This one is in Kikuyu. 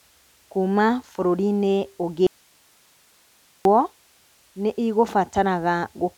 kuuma bũrũrinĩ ũngĩ. ũguo, nĩigũbataraga